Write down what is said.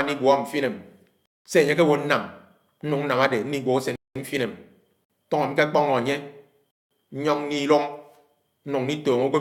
ãligwe mfine se añye akẽwo nám, nam ade nligho usen mfine m! Fóné ñkẽ kpóngó anye nyóng ali ìlúng ñuñg ñli tónó